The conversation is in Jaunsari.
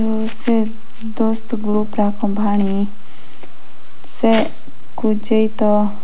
जो से दोस्त के ग्रुप ए। से कुंजे टी